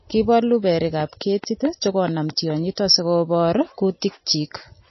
Kibolu berikab ketit chekonam tionyiton sikobar kutikyik.